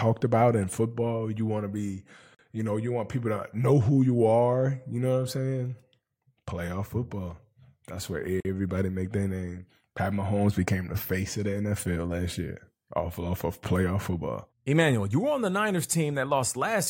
talked about in football. You want to be, you know, you want people to know who you are. You know what I'm saying? Playoff football. That's where everybody make their name. Pat Mahomes became the face of the NFL last year off off of playoff football. Emmanuel, you were on the Niners team that lost last